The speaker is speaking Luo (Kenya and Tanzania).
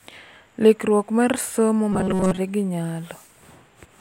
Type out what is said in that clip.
Lokiruok mar somo ma luwore gi nyalo,